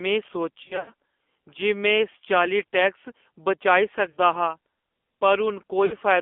में सोचेआ जे में इस चाल्ली टैक्स बचाई सकदा हा, पर हून कोई फायदा